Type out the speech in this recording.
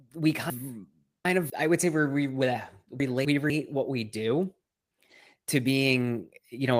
we kind of I would say we we we relate what we do to being you know